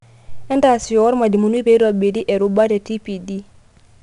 Entaasisho wormalimuni peitobiri rubat e TPD.